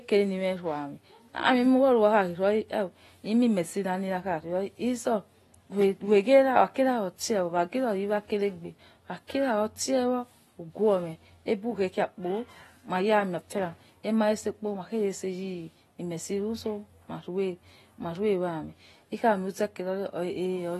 kere lime ru a' amin ime mesina likhokha ru a amin iso rughe era okha kira oitse wo wa kere egbe ughuome ubu khege khai kpo iyela ya miefera ema itse kpo maya itse miseri useh urue maru wamin, a' amin uza kere ron oshe eh